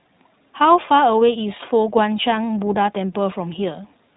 how far away is Fo Guang Shan Buddha Temple from here